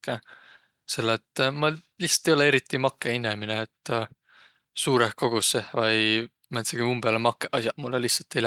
selle et ma lihtsält ei olõq eriti makõinemine. Et suurõh kogussõh vai määntsegiq umbõ makõq as'aq mullõ lihtsält ei